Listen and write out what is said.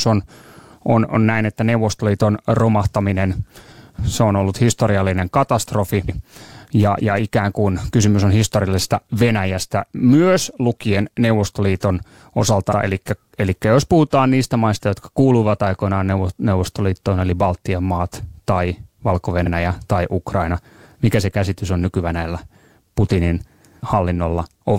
on, on, on näin, että Neuvostoliiton romahtaminen se on ollut historiallinen katastrofi ja, ja ikään kuin kysymys on historiallisesta Venäjästä myös lukien Neuvostoliiton osalta. Eli, eli jos puhutaan niistä maista, jotka kuuluvat aikoinaan Neuvostoliittoon, eli Baltian maat tai valko venäjä tai Ukraina, mikä se käsitys on nykyvänäillä Putinin hallinnolla,